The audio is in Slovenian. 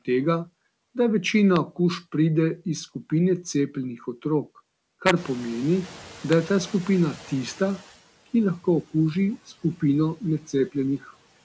tega, da večina okužb pride iz skupine cepljenih otrok, kar pomeni, da je ta skupina tista, ki lahko okuži skupino necepljenih.